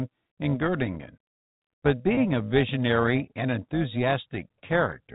in Göttingen, but being a visionary and enthusiastic character,